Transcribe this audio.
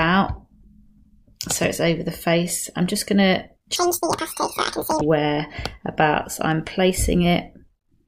about so it's over the face. I'm just going to change the opacity so I can see whereabouts I'm placing it.